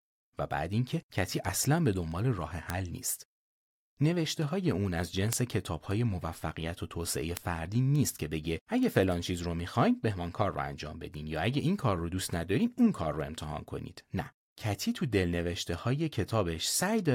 و بعد اینکه کتی اصلا به دنبال راه حل نیست نوشته های اون از جنس کتاب های موفقیت و توسعه فردی نیست که بگه اگه فلان چیز رو میخواین بهمان کار رو انجام بدین یا اگه این کار رو دوست ندارین اون کار رو امتحان کنید نه کتی تو دلنوشته های کتابش سعی